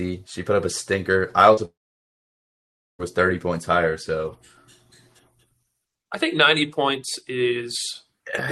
She put up a stinker. I also was thirty points higher. So I think ninety points is what,